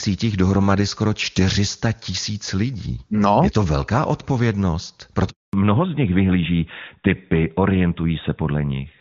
sítích dohromady skoro 400 tisíc lidí. No. Je to velká odpovědnost, protože mnoho z nich vyhlíží typy, orientují se podle nich.